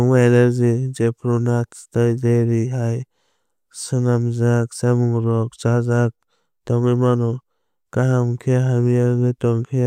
allergy jephru nuts tei dairy hai swnamjak chamungrogo chukjak tongwi mano. Kaham khe hamya wngwi thangkhe